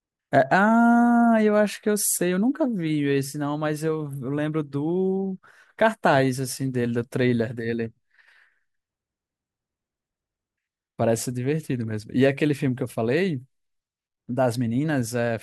É, ah, eu acho que eu sei, eu nunca vi esse não, mas eu, eu lembro do cartaz, assim, dele, do trailer dele. Parece ser divertido mesmo. E aquele filme que eu falei. das meninas é